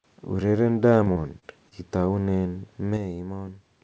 ureren diamond itounen meimon